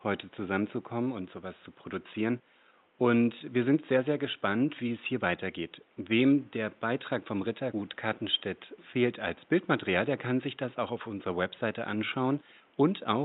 heute zusammenzukommen und sowas zu produzieren. Und wir sind sehr, sehr gespannt, wie es hier weitergeht. Wem der Beitrag vom Rittergut Kartenstedt fehlt als Bildmaterial, der kann sich das auch auf unserer Webseite anschauen. Und auch